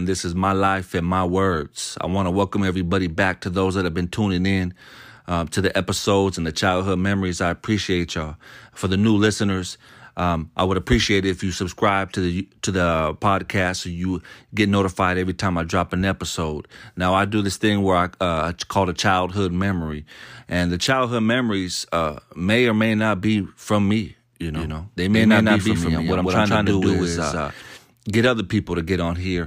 and this is My Life and My Words. I want to welcome everybody back to those that have been tuning in um, to the episodes and the childhood memories. I appreciate y'all. For the new listeners, um, I would appreciate it if you subscribe to the to the podcast so you get notified every time I drop an episode. Now I do this thing where I uh, call a childhood memory, and the childhood memories uh, may or may not be from me. You know, they may not be from me. What I'm trying to do is uh, get other people to get on here